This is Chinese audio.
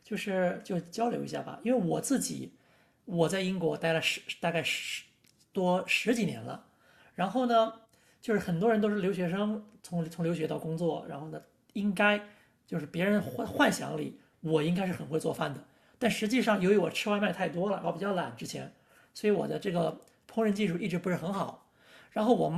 就是就交流一下吧。因为我自己我在英国待了十大概十多十几年了，然后呢，就是很多人都是留学生，从从留学到工作，然后呢，应该就是别人幻幻想里我应该是很会做饭的，但实际上由于我吃外卖太多了，我比较懒之前，所以我的这个烹饪技术一直不是很好。然后我